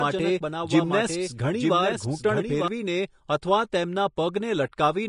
પડકારજનક બનાવવા માટે, જિમ્નેસ્ટ્સ ઘણીવાર ઘૂંટણ ફેરવીને અથવા તેમના પગને લટકાવીને